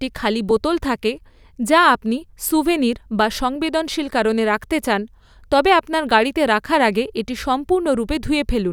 খালি বোতল থাকে যা আপনি স্যুভেনির বা সংবেদনশীল কারণে রাখতে চান তবে আপনার গাড়িতে রাখার আগে এটি সম্পূর্ণরূপে ধুয়ে ফেলুন।